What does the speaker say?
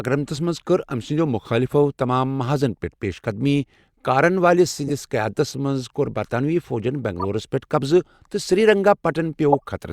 اکنمتس منٛز کٔر أمۍ سٕنٛدٮ۪و مُخٲلِفو تمام محاذن پیٹھ پیشقدمی، کارن والیس سندِس قیادتس منز كوٚر برطانوی فوجن بنگلورس پیٹھ قبضہٕ تہٕ سری رنگا پٹن پیوٚو خطرس